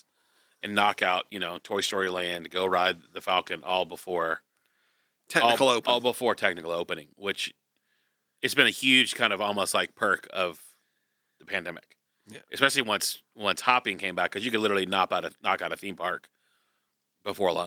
and knock out, you know, Toy Story Land, go ride the Falcon all before technical all, open. all before technical opening, which it's been a huge kind of almost like perk of the pandemic. Yeah. Especially once once hopping came back cuz you could literally knock out a knock out a theme park before